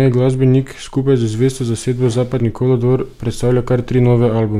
glasbenik skupaj z zvesto zasedbo Zapadni kolodvor predstavlja kar tri nove